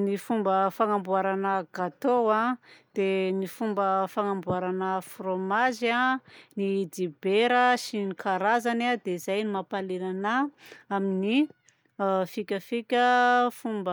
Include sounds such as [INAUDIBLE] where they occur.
ny fomba fagnamboarana gâteau a, dia ny fomba fagnamboarana fromage a, ny dibera sy ny karazany a. Dia izay no mampahaliana anahy amin'ny [HESITATION] fikafika [HESITATION]